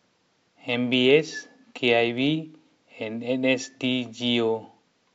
M B S K I V and N S D G O